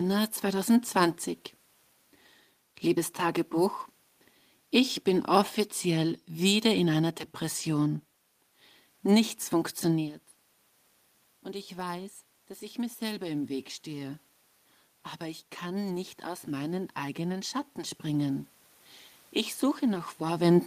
Jänner 2020 Liebes Tagebuch, ich bin offiziell wieder in einer Depression. Nichts funktioniert. Und ich weiß, dass ich mir selber im Weg stehe. Aber ich kann nicht aus meinen eigenen Schatten springen. Ich suche nach Vorwänden,